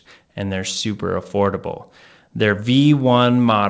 and they're super affordable. Their V1